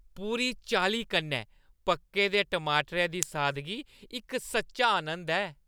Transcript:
पूरी चाल्ली कन्नै पक्के दे टमाटरै दी सादगी इक सच्चा आनंद ऐ।